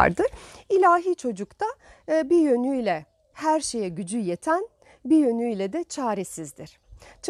vardır. İlahi çocuk da bir yönüyle her şeye gücü yeten, bir yönüyle de çaresizdir.